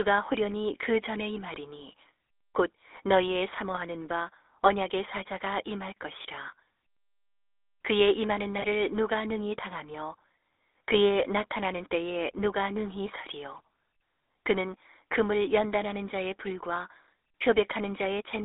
주가 호련히 그 전에 이말이니곧 너희의 사모하는 바 언약의 사자가 임할 것이라 그의 임하는 날을 누가 능히 당하며 그의 나타나는 때에 누가 능히 서리요 그는 금을 연단하는 자의 불과 표백하는 자의